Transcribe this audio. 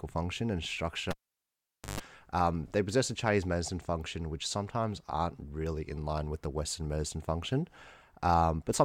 function and structure Um, they possess a Chinese medicine function, which sometimes aren't really in line with the Western medicine function um, but